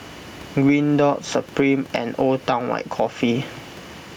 Green Dot Supreme and Old Town White Coffee